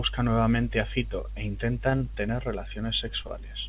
busca nuevamente a Fito e intentan tener relaciones sexuales.